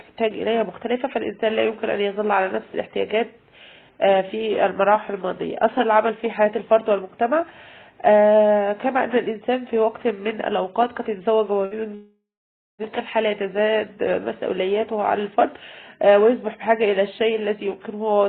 يحتاج إليها مختلفة فالإنسان لا يمكن أن يظل على نفس الاحتياجات آه، في المراحل الماضية أثر العمل في حياة الفرد والمجتمع آه كما أن الإنسان في وقت من الأوقات قد يتزوج وينجب تلك الحالة يتزاد مسؤولياته على الفرد آه، ويصبح بحاجة إلى الشيء الذي يمكنه